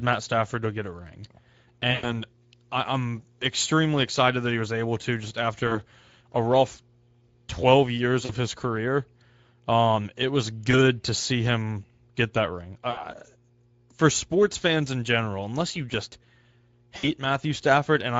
Matt Stafford to get a ring, and I, am extremely excited that he was able to just after a rough 12 years of his career. Um, it was good to see him get that ring. Uh, for sports fans in general, unless you just hate Matthew Stafford, and